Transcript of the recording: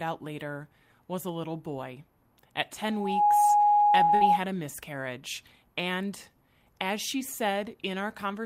out later, was a little boy. At 10 weeks, Ebony had a miscarriage. And as she said in our